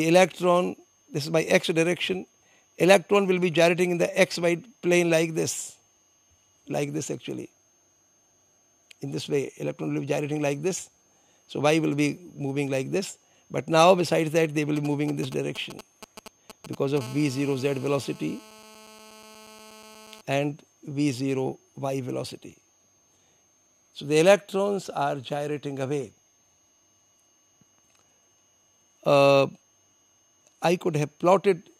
electron, this is my x direction, electron will be gyrating in the xy plane like this, like this actually. In this way, electron will be gyrating like this. So y will be moving like this. But now besides that, they will be moving in this direction because of V0Z velocity and V0Y velocity. So, the electrons are gyrating away. Uh, I could have plotted